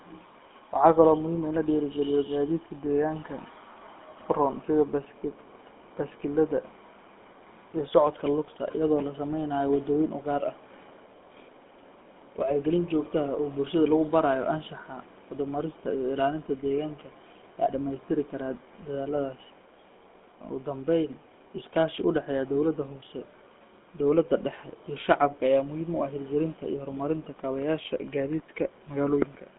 Waxaa kale oo muhiim ah in la dhiirrigeliyo gaadiidka deegaanka u roon sida baaskiilada iyo socodka lugta, iyadoo la sameynayo waddooyin u gaar ah. Wacyigelin joogto ah oo bulshada lagu barayo anshaxa waddo marista iyo ilaalinta deegaanka ayaa dhammaystiri kara dadaalladaas. Ugu dambeyn, iskaashi u dhexeeya dowladda hoose, dowladda dhexe iyo shacabka ayaa muhiim u ah hirgelinta iyo horumarinta kabayaasha gaadiidka magaalooyinka.